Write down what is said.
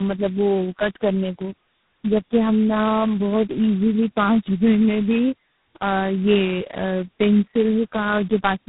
مطلب وہ کٹ کرنے۔ کو جبکہ ہمنا بہت ایزیلی پانچ روپے میں بھی یہ پینسل کا جو۔ پارٹنر